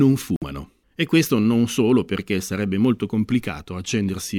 non fumano. E questo non solo perché sarebbe molto complicato accendersi